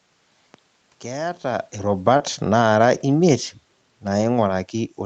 Keeta irubat naara imiet naing'uraki oleng'